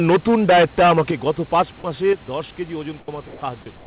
নতুন ডায়েটটা আমাকে গত পাঁচ মাসে দশ কেজি ওজন কমাতে সাহায্য